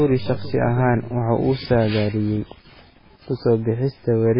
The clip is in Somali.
Fury shaqsi ahaan waxa uu saadaaliyay ku soo bixista